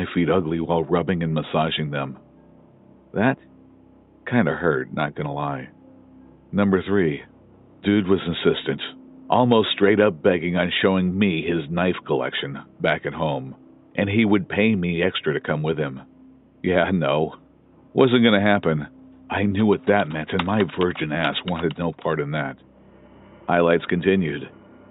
feet ugly while rubbing and massaging them. That kinda hurt, not gonna lie. Number 3. Dude was insistent, almost straight up begging on showing me his knife collection back at home, and he would pay me extra to come with him. Yeah, no. Wasn't gonna happen. I knew what that meant, and my virgin ass wanted no part in that. Highlights continued.